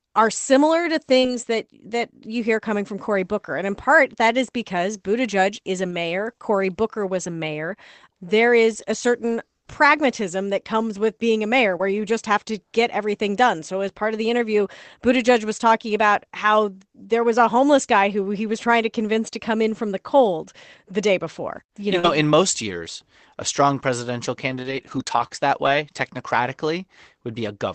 are similar to things that that you hear coming from Cory Booker, and in part that is because Buttigieg is a mayor, Cory Booker was a mayor. There is a certain pragmatism that comes with being a mayor, where you just have to get everything done. So, as part of the interview, Buttigieg was talking about how there was a homeless guy who he was trying to convince to come in from the cold the day before. You know, you know in most years, a strong presidential candidate who talks that way, technocratically, would be a